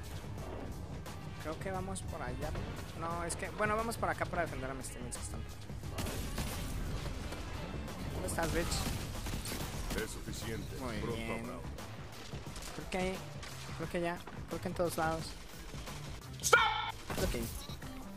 Creo que vamos por allá. No, es que... Bueno, vamos por acá para defender a mis teammates ¿Dónde estás, bitch? Es suficiente. Muy bien. Creo que ahí... Creo que ya. Creo que en todos lados. ¡Stop! Creo que ahí.